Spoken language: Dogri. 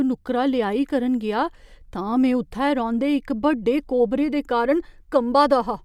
नुक्करा लेआई करन गेआ, तां में उत्थै रौंह्दे इक बड्डे कोबरे दे कारण कंबा दा हा।